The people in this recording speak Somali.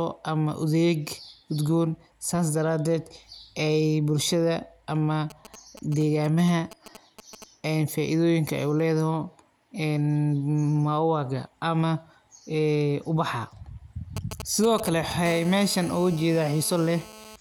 ama udeeg udgoon saas daraateed ee bulshada ama deegamaha ee faaidooyinka uleedaho een mauawaga ama een ubaxa sido kale waxa meeshan uga jeeda xiiso leh